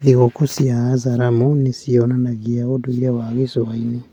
Thigũkũ cia Azaramo nĩ cionanagia ũndũire wa gĩcũa-inĩ.